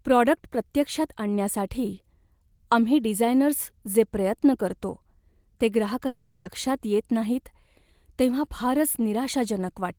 product प्रत्यक्षात आणण्यासाठी आम्ही डिझायनर्स जे प्रयत्न करतो ते ग्राहकांच्या लक्षात येत नाहीत तेव्हा फारच निराशाजनक